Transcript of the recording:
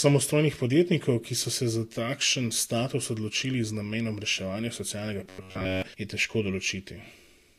samostojnih podjetnikov, ki so se za takšen status odločili z namenom reševanja socialnega položaja, je težko določiti.